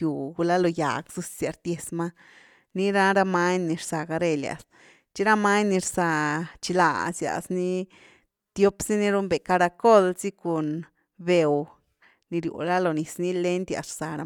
gyw gula lo gyag, zezyas rtyez ma, nii na ra many ni rza gareldyas tchi ra many ni rza chilazyas ni tiop zy ni runbe caracol zy, cun bew ni ryw ra lo niz, ni lentias rza ra